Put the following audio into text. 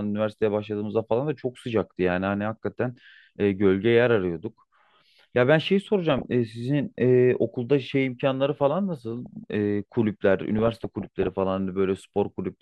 üniversiteye başladığımızda falan da çok sıcaktı yani hani hakikaten e, gölge yer arıyorduk. Ya ben şey soracağım. e, sizin e, okulda şey imkanları falan nasıl? E, kulüpler, üniversite kulüpleri falan hani böyle spor kulüpleri